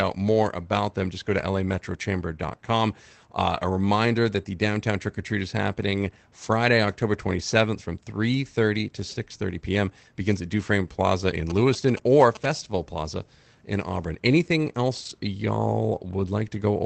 out more about them. Just go to lametrochamber.com. Uh, a reminder that the downtown trick or treat is happening Friday, October 27th, from 3:30 to 6:30 p.m. Begins at Dufresne Plaza in Lewiston or Festival Plaza in Auburn. Anything else y'all would like to go